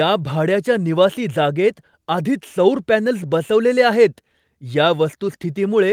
या भाड्याच्या निवासी जागेत आधीच सौर पॅनल्स बसवलेले आहेत या वस्तुस्थितीमुळे